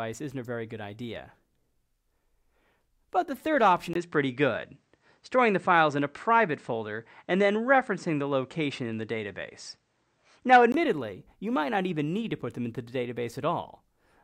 device isn't a very good idea. But the third option is pretty good, storing the files in a private folder and then referencing the location in the database. Now admittedly, you might not even need to put them into the database at all,